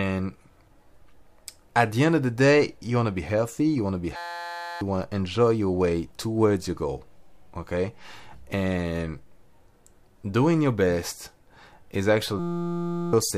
and at the end of the day you want to be healthy you want to be want to enjoy your way towards your goal okay and doing your best is actually